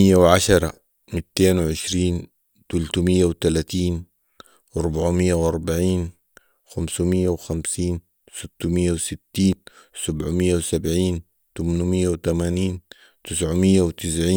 ميه وعشره ، متين وعشرين ، تلتميه وتلاتين ، اربعميه واربعين ، خمسميه وخمسين ، ستميه وستين ، سبعميه وسبعين ، تمنميه وتمانين ، تسعميه وتسعين